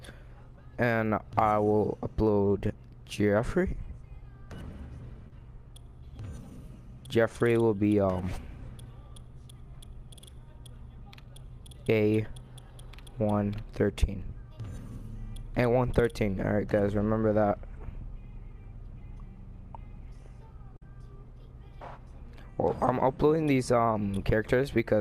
and I will upload Jeffrey Jeffrey will be um a 113 a 113 all right guys remember that Well, I'm uploading these um characters because